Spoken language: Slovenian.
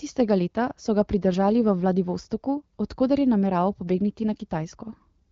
tistega leta so ga pridržali v Vladivostoku, od koder je nameraval pobegniti na Kitajsko.